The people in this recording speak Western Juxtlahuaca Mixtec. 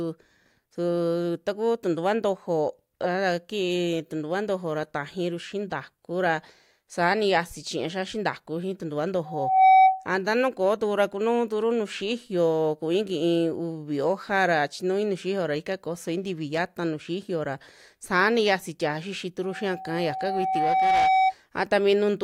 suu takuu tuntuva ntojo aa kii tuntuva ntojo ra tajiru xii ntaku ra saa ni yasi chiña yaxi ntaku xii tuntuva ntojo, a ta nu koo tukura kunuu turu nuju xiyo kui kii uvi hoja ra, chinui nuju xiyo ra ika kosoi ntifi xiata nuju xiyo ra, saani yiasi tija xixituru xiaka yaka kuiti kuaka ra, a ta minu